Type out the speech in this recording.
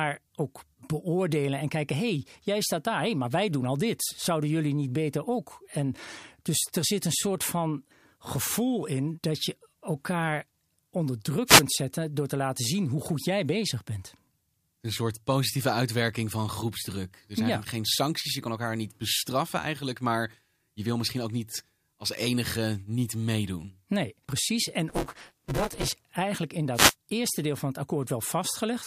ook beoordelen en kijken: hey, jij staat daar, maar wij doen al dit. Zouden jullie niet beter ook? En dus er zit een soort van gevoel in dat je elkaar onder druk kunt zetten door te laten zien hoe goed jij bezig bent. Een soort positieve uitwerking van groepsdruk. Er zijn geen sancties, je kan elkaar niet bestraffen eigenlijk, maar je wil misschien ook niet als enige niet meedoen. Nee, precies. En ook dat is eigenlijk in dat eerste deel van het akkoord wel vastgelegd.